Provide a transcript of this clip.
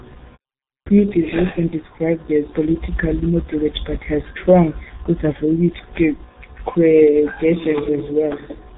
Smith is often described as politically moderate, but has strong conservative credentials as well.